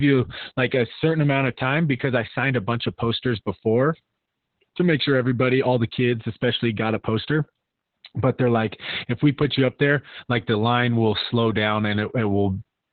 you like a certain amount of time because i signed a bunch of posters before to make sure everybody all the kids especially got a poster but they're like if we put you up there like the line will slow down and it, it will